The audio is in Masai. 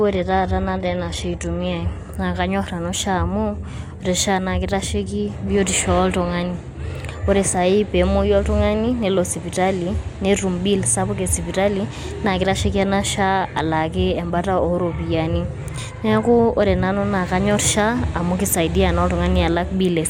kore taata naa anaa SHA aitumia. Naa kaanyor nanu SHA amu ore SHA na keitashekii miutishoo oltunga'ani. Ore sai pee emoyuu oltung'ani neelo isipitali neetum biil sapuk isipitali naa keitasheki enaa SHA alaaki embaata oropiani. Neeku ore nanu naa kaanyor SHA amu kisaidia iltung'ani alaak biil